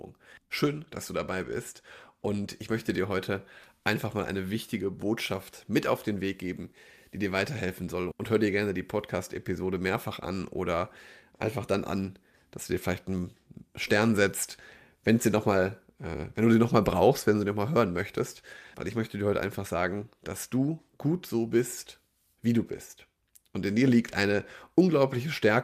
Schön, dass du dabei bist und ich möchte dir heute einfach mal eine wichtige Botschaft mit auf den Weg geben, die dir weiterhelfen soll. Und hör dir gerne die Podcast-Episode mehrfach an oder einfach dann an, dass du dir vielleicht einen Stern setzt, wenn es dir nochmal äh, wenn du sie nochmal brauchst, wenn du sie nochmal hören möchtest. Weil ich möchte dir heute einfach sagen, dass du gut so bist, wie du bist. Und in dir liegt eine unglaubliche Stärke,